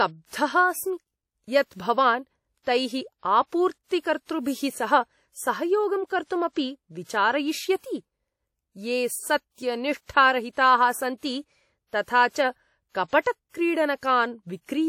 स्तब्धः अस्मि यत् भवान् तैः आपूर्तिकर्तृभिः सह सहयोगं कर्तुम् अपि विचारयिष्यति, ये सत्यनिष्ठारहिताः सन्ति तथा च कपटक्रीडनकान् विक्रीयन्ते।